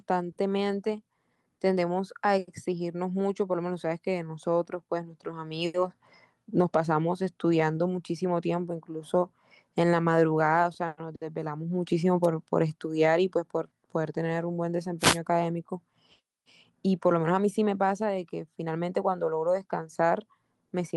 constantemente tendemos a exigirnos mucho, por lo menos sabes que nosotros, pues nuestros amigos, nos pasamos estudiando muchísimo tiempo, incluso en la madrugada, o sea, nos desvelamos muchísimo por, por estudiar y pues por poder tener un buen desempeño académico. Y por lo menos a mí sí me pasa de que finalmente cuando logro descansar me